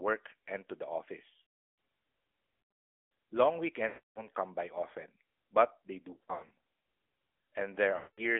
work and to the office. Long weekends don't come by often, but they do come. And there years